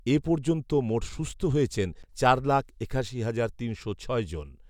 এ পর্যন্ত মোট সুস্থ হয়েছেন চার লাখ একাশি হাজার তিনশো ছয় জন